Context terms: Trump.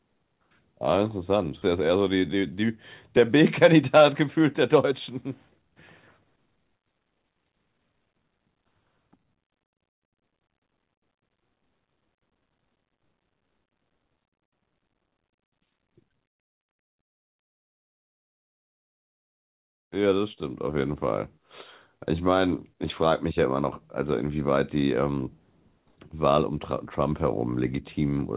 Ah, interessant. er ist eher so die, die, die, der B-Kandidat gefühlt der Deutschen. Ja, das stimmt auf jeden Fall. Ich meine, ich frage mich ja immer noch, also inwieweit die ähm, Wahl um Tra Trump herum legitim oder